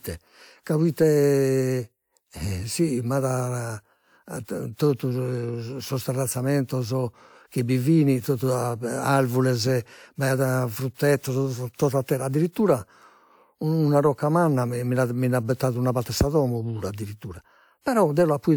ca proite si m'at sos terrazzamentos chi bi fin e tottu ar- arvures, b'aiat fruttetos, tott'a terra, addirittura una rocca manna mind'at mind'at bettadu una parte 'e sa domo puru addirittura, però deo l'apo